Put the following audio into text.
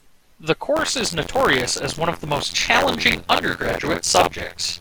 The course is notorious as one of the most challenging undergraduate subjects.